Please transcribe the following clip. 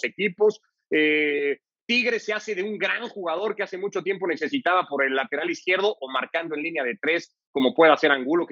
equipos. Eh, Tigre se hace de un gran jugador que hace mucho tiempo necesitaba por el lateral izquierdo o marcando en línea de tres, como puede hacer Angulo, que